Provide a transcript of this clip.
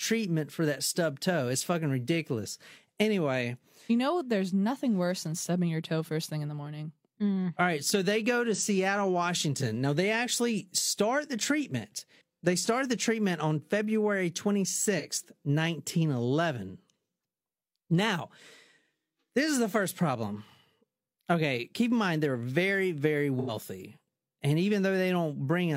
treatment for that stub toe. It's fucking ridiculous. Anyway, you know, there's nothing worse than stubbing your toe first thing in the morning. Mm. All right, so they go to Seattle, Washington. Now they actually start the treatment. They started the treatment on February 26th, 1911. Now, this is the first problem. Okay, keep in mind they're very, very wealthy. And even though they don't bring